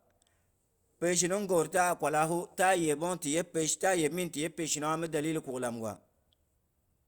Peishinung gor ta a kwala hu ta yok yepmin ti yep peishinung ha mi daili kuk lam gwa.